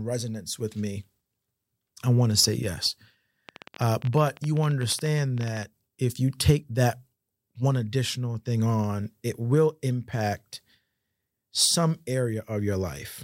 resonance with me. I want to say yes. Uh, but you understand that if you take that one additional thing on, it will impact some area of your life.